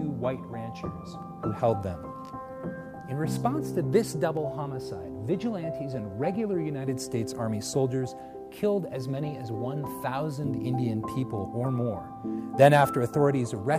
white ranchers who held them. In response to this double homicide, vigilantes and regular United States Army soldiers killed as many as 1,000 Indian people or more. Then after authorities